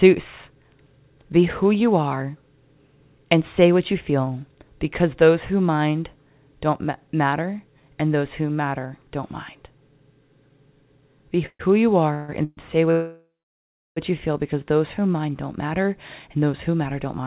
Seuss Be who you are and say what you feel because those who mind don't ma- matter and those who matter don't mind. Be who you are and say what you feel because those who mind don't matter and those who matter don't